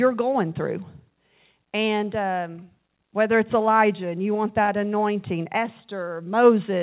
you're going through. And um, whether it's Elijah and you want that anointing, Esther, Moses,